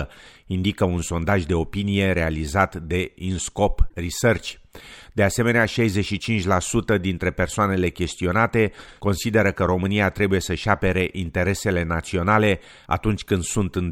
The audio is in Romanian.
indică un sondaj de opinie realizat de Inscop Research. De asemenea, 65% dintre persoanele chestionate consideră că România trebuie să-și apere interesele naționale atunci când sunt în